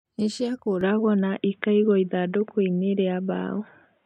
Nĩ ciakũragwo na ikaigwo ithandũkũ-inĩ rĩa mbaũ.